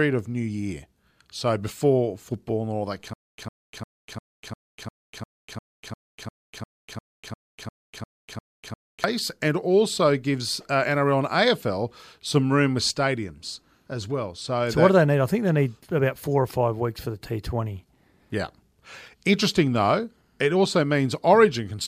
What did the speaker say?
of New Year. So before football and all that comes space, and also gives uh, NRL and AFL some room with stadiums as well. So, so that, what do they need? I think they need about four or five weeks for the T20. Yeah, interesting though. It also means Origin can